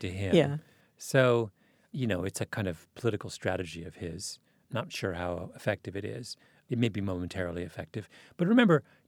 to him. Yeah. So, you know, it's a kind of political strategy of his. Not sure how effective it is, it may be momentarily effective. But remember,